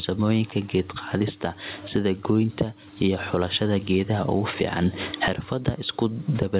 farsamooyinka geed-qaadista, sida goynta iyo xulashada geedaha ugu fiican. Xirfad isku